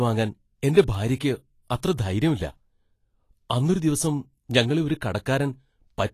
വാങ്ങാൻ എൻ്റെ ഭാര്യക്ക് അത്ര ധൈര്യം ഇല്ല. അന്നൊരു ദിവസം ഞങ്ങളെ ഒരു കടക്കാരൻ